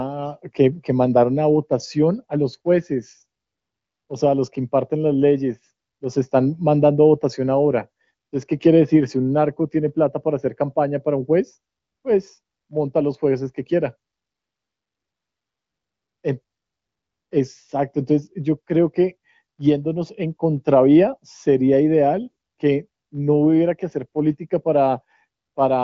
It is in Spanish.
a, que, que mandaron a votación a los jueces, o sea, a los que imparten las leyes, los están mandando a votación ahora. Entonces, ¿qué quiere decir? Si un narco tiene plata para hacer campaña para un juez, pues monta los jueces que quiera. En- Exacto, entonces yo creo que yéndonos en contravía sería ideal que no hubiera que hacer política para,